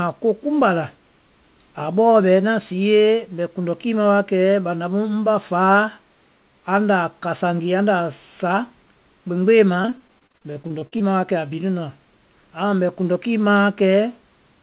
wa kɛ ko kuŋmbá la, a bɔɔ bɛ na siee mbɛ kundɔkii ma wa banda mu ŋ bá faa amu anda a kásagii anda a sa kpeŋgbé ma, mbɛ kundɔkii ma wa kɛ a bhii nu nua, amu mbɛ kundɔkii ma wa kɛ